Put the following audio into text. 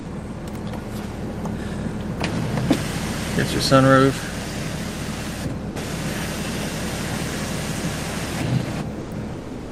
Get your sunroof.